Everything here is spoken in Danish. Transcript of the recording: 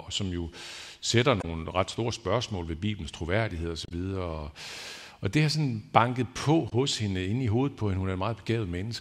og som jo sætter nogle ret store spørgsmål ved Bibelens troværdighed osv., og, og det har sådan banket på hos hende, inde i hovedet på hende. Hun er et meget begavet menneske,